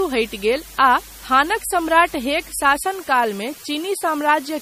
हटि गेल आ हानक सम्राट हेक शासनकालमे चीनी साम्राज्यकेँ